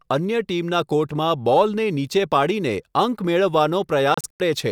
અન્ય ટીમના કોર્ટમાં બોલને નીચે પાડીને અંક મેળવવાનો પ્રયાસ કરે છે.